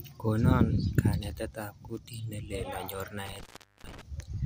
Konon kanetet ap kutit ne lel anyor naet